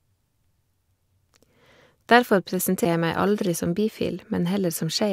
Derfor presenterer jeg meg aldri som bifil, men heller som